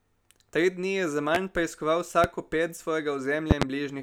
Tri dni je zaman preiskoval vsako ped svojega ozemlja in bližnjih